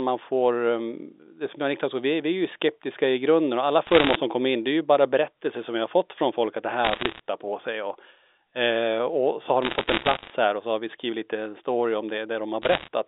man får, um, det som jag och Niklas och vi, vi är ju skeptiska i grunden och alla föremål som kommer in det är ju bara berättelser som jag har fått från folk att det här flyttar på sig och, eh, och så har de fått en plats här och så har vi skrivit lite en story om det, det de har berättat.